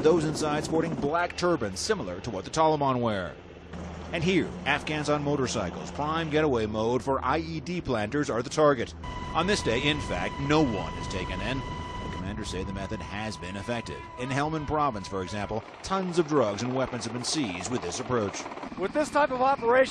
those inside sporting black turbans similar to what the Taliban wear. And here, Afghans on motorcycles, prime getaway mode for IED planters, are the target. On this day, in fact, no one is taken in. Commanders say the method has been effective. In Helmand Province, for example, tons of drugs and weapons have been seized with this approach. With this type of operation